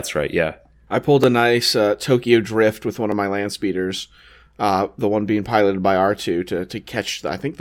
That's right. Yeah. I pulled a nice uh, Tokyo drift with one of my land speeders, uh, the one being piloted by R two to to catch the, I think the